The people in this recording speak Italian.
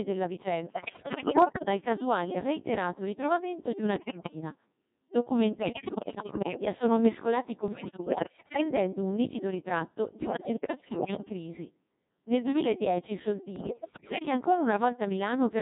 della vicenda, regolato dal casuale e reiterato ritrovamento di un'agendina. Documentarismo e commedia sono mescolati con misura, rendendo un nitido ritratto di una generazione in crisi. Nel 2010 Soldini sceglie ancora una volta Milano per